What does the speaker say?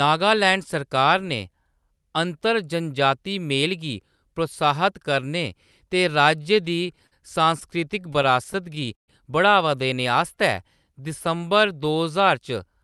नागालैंड सरकार ने अंतर-जनजाती मेल गी प्रोत्साहत करने ते राज्य दी सांस्कृतिक बरासत गी बढ़ावा देने आस्तै दिसंबर दो ज्हार च